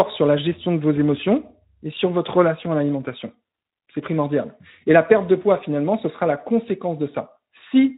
sur la gestion de vos émotions et sur votre relation à l'alimentation. C'est primordial. Et la perte de poids, finalement, ce sera la conséquence de ça. Si,